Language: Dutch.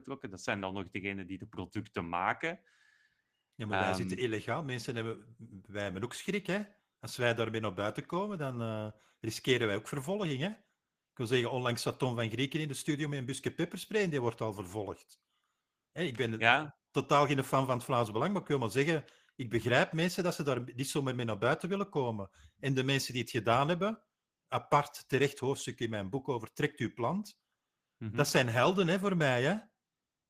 betrokken. Dat zijn dan nog degenen die de producten maken. Ja, maar wij ehm, zitten illegaal. Mensen hebben, wij hebben ook schrik, hè? Als wij daarmee naar buiten komen, dan uh, riskeren wij ook vervolging. Hè? Ik wil zeggen, onlangs zat Tom van Grieken in de studio met een busje pepperspray en die wordt al vervolgd. ik ben totaal geen fan van het Vlaams Belang, maar ik wil maar zeggen, ik begrijp mensen dat ze daar niet zomaar mee naar buiten willen komen. En de mensen die het gedaan hebben, apart terecht hoofdstuk in mijn boek over Trekt uw plant, mhm. dat zijn helden hè, voor mij. Hè?